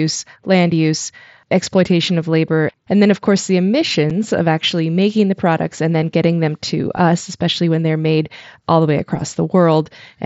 use land use exploitation of labor, and then, of course, the emissions of actually making the products and then getting them to us, especially when they're made all the way across the world.